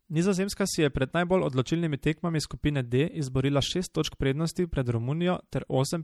Nizozemska si je pred najbolj odločilnimi tekmami skupine D izborila šest točk prednosti pred Romunijo ter osem